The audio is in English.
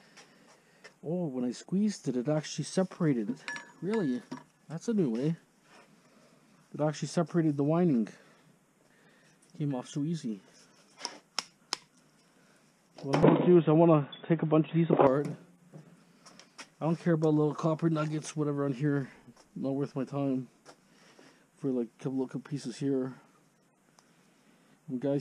Oh, when I squeezed it, it actually separated it. Really? That's a new way. It actually separated the winding. Came off so easy. What I'm going to do is I want to take a bunch of these apart. I don't care about little copper nuggets, whatever on here. Not worth my time. For like a couple pieces here. guys